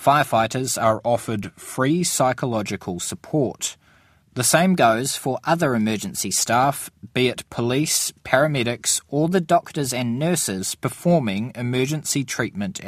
firefighters are offered free psychological support. The same goes for other emergency staff, be it police, paramedics, or the doctors and nurses performing emergency treatment